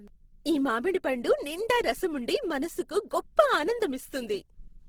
ఈ మామిడిపండు నిండా రసం ఉండి మనసుకి గొప్ప ఆనందమిస్తుంది.